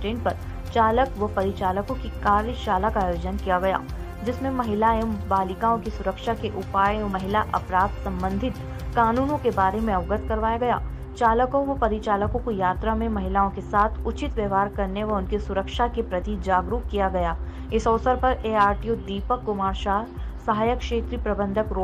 stand पर चालक व परिचालकों की कार्यशाला का आयोजन किया गया जिसमें महिला एवं बालिकाओं की सुरक्षा के उपाय एवं महिला अपराध संबंधित कानूनों के बारे में अवगत करवाया गया चालकों व परिचालकों को यात्रा में महिलाओं के साथ उचित व्यवहार करने व उनकी सुरक्षा के प्रति जागरूक किया गया इस अवसर पर एआरटीओ दीपक कुमार शाह सहायक क्षेत्रीय प्रबंधक